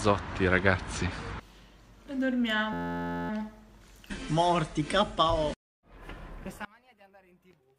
barzotti ragazzi. E dormiamo. Morti, KO. Questa mania di andare in tv,